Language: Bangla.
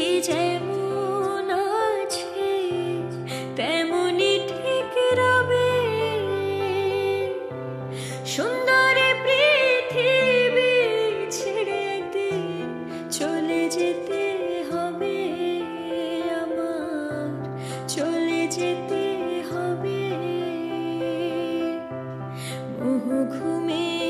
did.